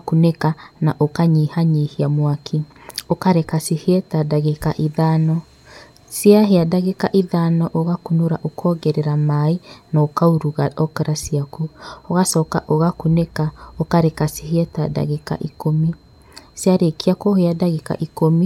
ũgakunĩka na ũkanyihanyihia mwaki ũkareka cihĩe ta ndagĩka ithano, ciahĩa ndagĩka ithano ũgakunũra ũkongerera maĩ na ũkauruga okra ciaku, ũgacoka ũgakunĩka ũkareka cihie ta ndagĩka ikũmi, ciarĩkia kũhĩa ndagĩka ikũmi,